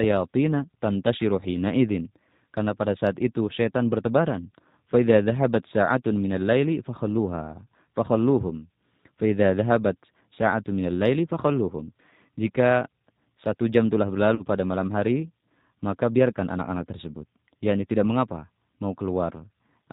syayatina tantashiru hina idzin. Karena pada saat itu setan bertebaran. Fa idza dhahabat sa'atun minal laili fakhalluha fakhalluhum Faidah dahabat saat minal laili fakhluhum. Jika satu jam telah berlalu pada malam hari, maka biarkan anak-anak tersebut. yakni tidak mengapa mau keluar